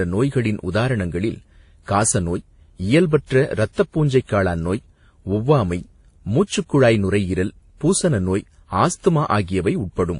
நோய்களின் உதாரணங்களில் காசநோய், இயல்பற்ற இரத்தப் பூஞ்சைக்காளான் நோய், ஒவ்வாமை மூச்சுக்குழாய் நுரையீரல் பூசனநோய், ஆஸ்துமா ஆகியவை உட்படும்.